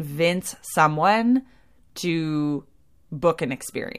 convince someone to book an experience